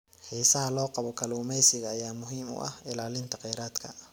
Xiisaha loo qabo kalluumeysiga ayaa muhiim u ah ilaalinta kheyraadka.